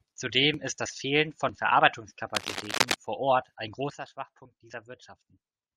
Zudem ist das Fehlen von Verarbeitungskapazitäten vor Ort ein großer Schwachpunkt dieser Wirtschaften.